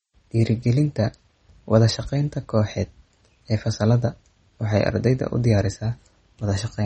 Dhiirigelinta wada shaqaynta kooxeed ee fasallada waxay ardayda u diyaarisaa wada shaqayn.